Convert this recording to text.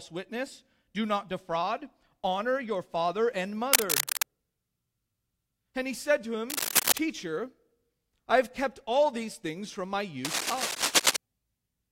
witness, do not defraud, honor your father and mother. And he said to him, Teacher, I have kept all these things from my youth up.